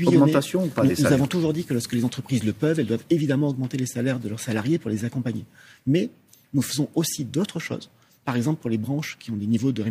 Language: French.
Augmentation ou pas des salaires Nous avons toujours dit que lorsque les entreprises le peuvent, elles doivent évidemment augmenter les salaires de leurs salariés pour les accompagner. Mais nous faisons aussi d'autres choses. Par exemple, pour les branches qui ont des niveaux de